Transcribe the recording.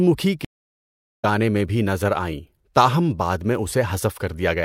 مکھی' کے گانے میں بھی نظر آئیں، تاہم بعد میں اسے حذف کر دیا گیا